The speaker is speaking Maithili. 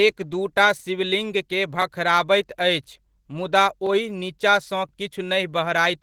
एक दूटा शिवलिङ्गकेँ भखराबैत अछि मुदा ओहि नीचाँसँ किछु नहि बहराइत